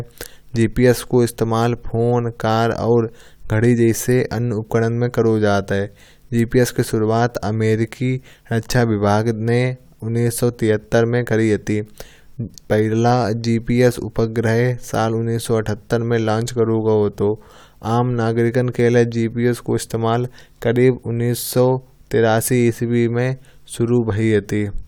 जीपीएस का इस्तेमाल phone, car, और घड़ी जैसे अन्य उपकरणों में किया जाता है। जीपीएस की शुरुआत अमेरिकन डिफेंस डिपार्टमेंट ने उन्नीस सौ तिहत्तर में की थी। पहला जीपीएस उपग्रह साल उन्नीस सौ अठत्तर में लॉन्च किया गया था। और आम नागरिक के लिए जीपीएस का इस्तेमाल करीब उन्नीस सौ तिरासी में शुरू हुआ था।